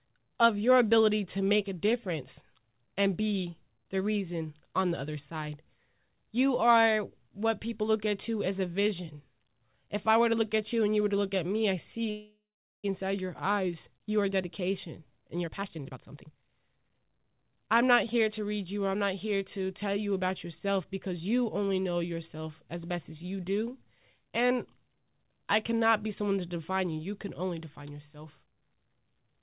of your ability to make a difference and be the reason on the other side. You are what people look at you as a vision. If I were to look at you and you were to look at me, I see inside your eyes your dedication and you are passionate about something. I'm not here to read you. I'm not here to tell you about yourself because you only know yourself as best as you do. And I cannot be someone to define you. You can only define yourself.